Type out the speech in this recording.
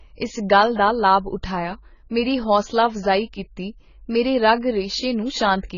ਇਸ ਗੱਲ ਦਾ ਲਾਭ ਉਠਾਇਆ, ਮੇਰੀ ਹੌਂਸਲਾ-ਅਫਜ਼ਾਈ ਕੀਤੀ, ਮੇਰੇ ਰਗ-ਰੇਸ਼ੇ ਨੂੰ ਸ਼ਾਂਤ